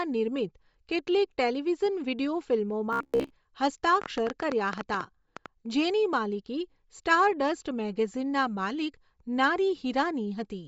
નિર્મિત કેટલીક television video ફિલ્મો માટે હસ્તાક્ષર કર્યા હતા, જેની માલિકી સ્ટારડસ્ટ મેગેઝિનના માલિક નારી હિરાની હતી.